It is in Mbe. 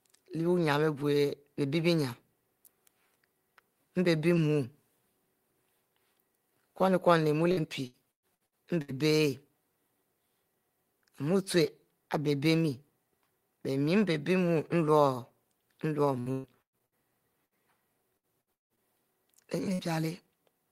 leh biu nyian abiu ibie nyian mie bie-bie mumn amwnkwn-mumn leh mpi bie bie ihieh, mumnn ute ari bie-bie mie bie mie bie-bie ayeh luro luro mumm leh nyin pieleh